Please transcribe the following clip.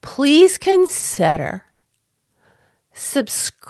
please consider subscribing